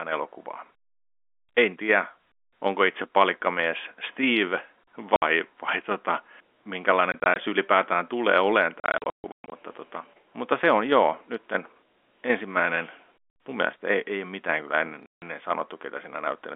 elokuvaan. En tiedä, onko itse palikkamies Steve vai, vai tota, minkälainen tämä ylipäätään tulee oleen tämä elokuva, mutta, tota, mutta se on joo, nytten ensimmäinen, mun mielestä ei, ei ole mitään kyllä ennen, ennen sanottu, ketä siinä näyttää.